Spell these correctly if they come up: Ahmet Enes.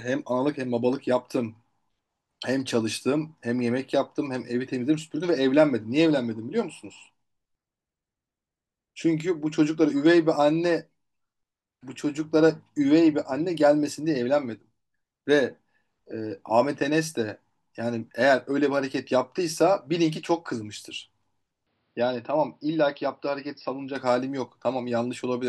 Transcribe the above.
hem analık hem babalık yaptım. hem çalıştım, hem yemek yaptım, hem evi temizledim, süpürdüm ve evlenmedim. Niye evlenmedim biliyor musunuz? Çünkü bu çocuklara üvey bir anne, bu çocuklara üvey bir anne gelmesin diye evlenmedim. Ve e, Ahmet Enes de yani eğer öyle bir hareket yaptıysa bilin ki çok kızmıştır. Yani tamam illaki yaptığı hareket savunacak halim yok. Tamam yanlış olabilir